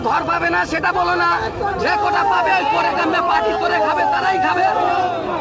ঘর পাবে না সেটা বলো না যে কটা পাবে করে পার্টি করে খাবে তারাই খাবে